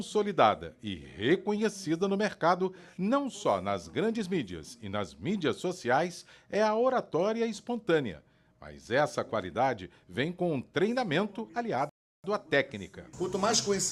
consolidada e reconhecida no mercado, não só nas grandes mídias e nas mídias sociais, é a oratória espontânea mas essa qualidade vem com um treinamento aliado à técnica. Quanto mais conhecimento